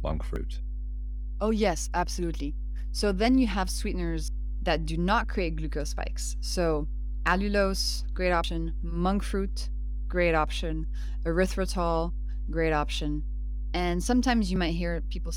monk fruit. Oh, yes, absolutely. So then you have sweeteners that do not create glucose spikes. So allulose, great option. Monk fruit, great option. Erythritol, great option. And sometimes you might hear people